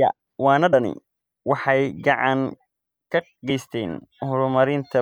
Xayawaanadani waxay gacan ka geystaan ??horumarinta